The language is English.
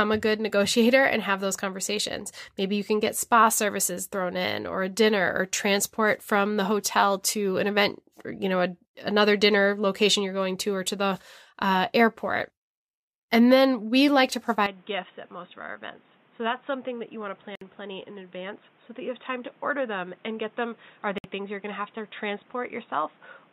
a good negotiator and have those conversations. Maybe you can get spa services thrown in or a dinner or transport from the hotel to an event, or, you know, a, another dinner location you're going to or to the uh, airport. And then we like to provide gifts at most of our events. So that's something that you want to plan plenty in advance so that you have time to order them and get them. Are they things you're going to have to transport yourself